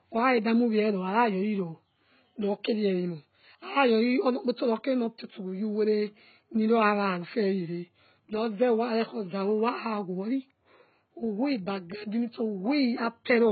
okhakhedu mugboaro are your ror kerie omi arayori anokposo rokere nofusugu giwere nirora warofe yere roze ukhareko ozawo ukhara wori uwi ba ground ritsi efero